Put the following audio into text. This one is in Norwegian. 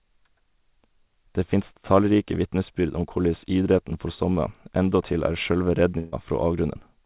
Det finst talrike vitnesbyrd om korleis idretten for somme endåtil er sjølve redninga frå avgrunnen.